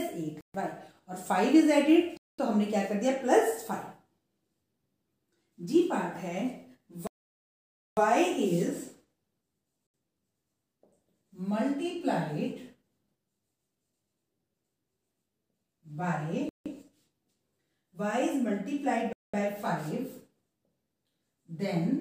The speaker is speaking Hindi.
एट वाई और फाइव इज एडिड तो हमने क्या कर दिया प्लस फाइव जी पार्ट है y is multiplied by y is multiplied by five then